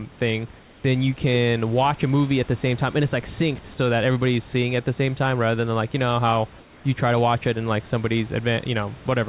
thing, then you can watch a movie at the same time, and it's like synced so that everybody's seeing at the same time, rather than like you know how you try to watch it and like somebody's advan- you know whatever,